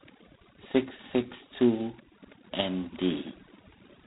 six six two N D